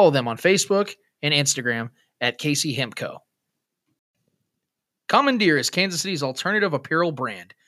them on Facebook and Instagram at Casey Hemp Co. Commandeer is Kansas City's alternative apparel brand.